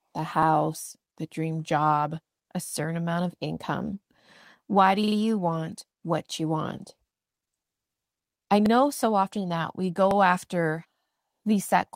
the house, the dream job, a certain amount of income? Why do you want what you want? I know so often that we go after these set